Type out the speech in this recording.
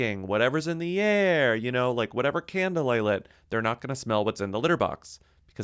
whatever's in the air, you know, like whatever candle I lit. They're not going to smell what's in the litter box because